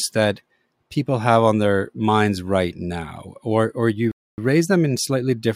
that people have on their minds right now or or you raise them in a slightly